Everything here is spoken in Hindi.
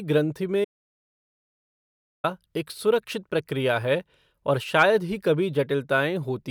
ग्रंथि में एक सुरक्षित प्रक्रिया है और शायद ही कभी जटिलताएं होती